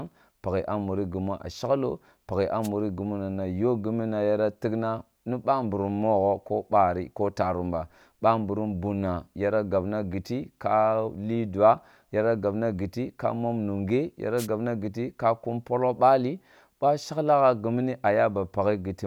paghi a muri guma na na yo gumanna yenu tigna na ba mburum mogho ko bari ko tarum ba ba mburumm bunna yara gabna giti kali dua yara gabna giti ka mom munge yara gabna giti ka kum polo bali, ba shagla gha gimina yaba pakhe giti